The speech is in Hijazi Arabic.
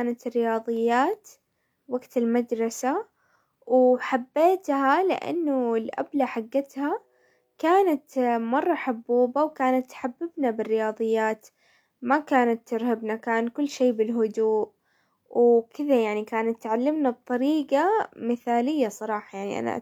كانت الرياضيات وقت المدرسة وحبيتها لانه الابلة حقتها كانت مرة حبوبة، وكانت تحببنا بالرياضيات. ما كانت ترهبنا كان كل شي بالهدوء وكذا يعني كانت تعلمنا بطريقة مثالية، صراحة يعني انا